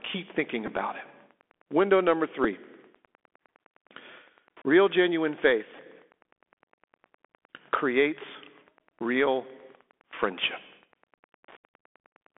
Keep thinking about it. Window number three real, genuine faith creates real friendship.